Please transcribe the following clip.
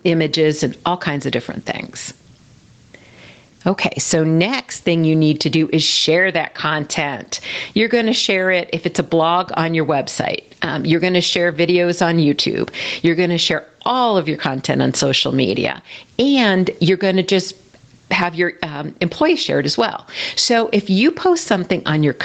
images and all kinds of different things. Okay, so next thing you need to do is share that content. You're going to share it if it's a blog on your website. Um, you're going to share videos on YouTube. You're going to share all of your content on social media. And you're going to just have your um, employees it as well. So if you post something on your